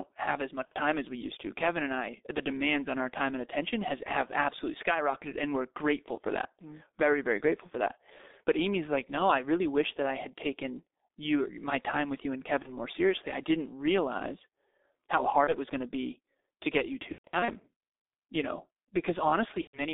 have as much time as we used to. Kevin and I, the demands on our time and attention has have absolutely skyrocketed and we're grateful for that. Mm. Very, very grateful for that. But Amy's like, "No, I really wish that I had taken you my time with you and Kevin more seriously. I didn't realize how hard was going to be to get you two's time." You know, because honestly, many